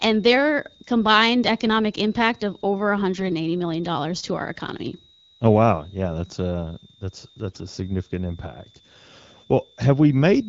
and their combined economic impact of over $180 million to our economy. Oh, wow. Yeah, that's a, that's, that's a significant impact. Well, have we made